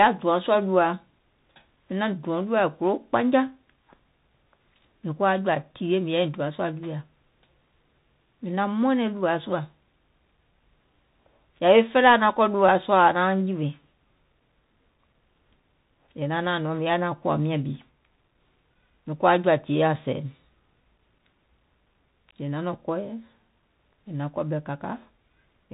dùȧŋ sùȧ ɗùȧa, mìŋ naŋ dùɔ̀ŋ ɗùȧa golò kpanya, mìŋ kuwa jɔ̀ȧ tìyèe mìŋ yaȧ dùȧŋ sùà ɗùȧa, mìŋ naŋ mɔɔnɛ̀ŋ ɗùȧa sùà, yàwi felaaȧ naŋ kɔ̀ ɗùȧa sùȧa ȧŋ nauŋ jìwè, è naŋ naȧŋ nɔ̀ŋ mìŋ yaȧ naȧŋ kùȧŋ miȧŋ bi mìŋ kuwa aŋ jɔ̀ȧ tìyèe ȧŋ sɛ̀ɛ̀ìm, è naŋ nɔ̀ŋ kɔɔyɛ è naŋ kɔ̀ ɓɛ̀ kakȧ,